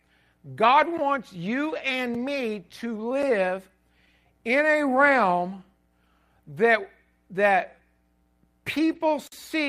God wants you and me to live in a realm that, that people see